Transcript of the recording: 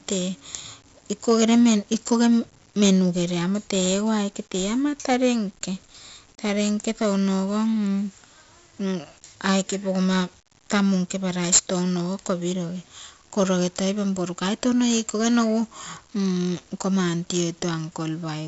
tee menugere egu ego aike tee ama taronke touno go aike pogomma tamu nke price touno kopiroge. kologe toi pomporukai touno ikoge nogu nkamma aunty oilo